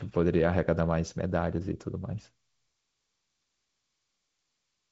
poderia arrecadar mais medalhas e tudo mais.